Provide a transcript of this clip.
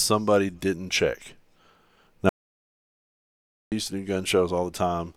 somebody didn't check. Now, used to do gun shows all the time,